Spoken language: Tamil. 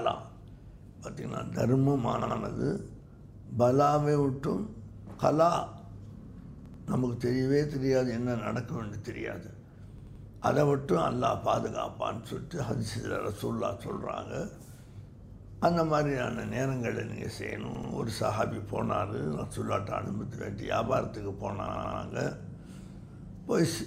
கலாம் பார்த்திங்கன்னா தர்மமானது பலாவை விட்டும் கலா நமக்கு தெரியவே தெரியாது என்ன நடக்கும்னு தெரியாது அதை விட்டும் அல்லாஹ் பாதுகாப்பான்னு சொல்லிட்டு ஹதிசில் ரசூல்லா சொல்கிறாங்க அந்த மாதிரியான நேரங்களை நீங்கள் செய்யணும் ஒரு சஹாபி போனார் ரசூல்லாட்ட அனுமதி வேண்டி வியாபாரத்துக்கு போனாங்க போய்